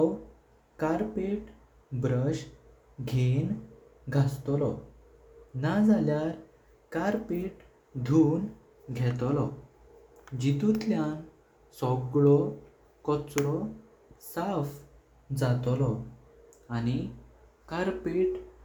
Carpet brush घेण घास्तलो। नजाल्यार कार्पेट धूण घेतलो जितल्यां सगळो कचरो साफ जातोलो आणि कार्पेट